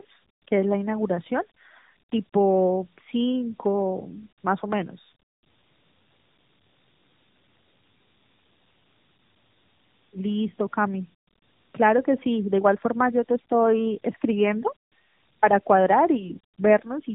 que es la inauguración, tipo 5 más o menos? Listo, Cami. Claro que sí. De igual forma, yo te estoy escribiendo para cuadrar y vernos y